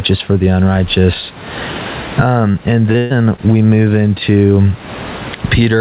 righteous for the unrighteous. Um, and then we move into Peter